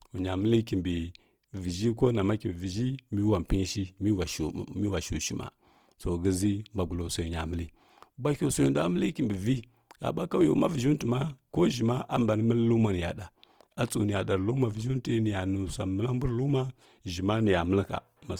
wunya mələ kibə viʒə ko nama kibə viʒə miwa pinyəshə miwa shuavi miwa shushə mə so shʒə bwagula sua nya mələ bwahə suə ndwa mələ kibə və gaɓa kaluaiuma cəʒhəuntə ma ko ʒhəma a banə məlluma niya ɗa a tsu niya ɗa rə luma vi əntui niya nusula mələ buirə luma ʒə ma niya mələ hə